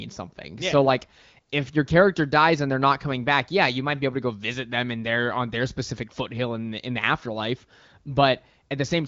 something yeah. so like if your character dies and they're not coming back, yeah, you might be able to go visit them in their on their specific foothill in the, in the afterlife, but at the same